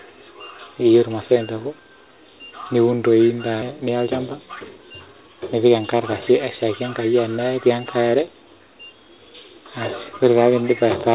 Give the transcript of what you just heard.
ejo ilmaasai embuku niun toi taata niya olchamba nipik enkare aishaki enkare asi ore taa piidip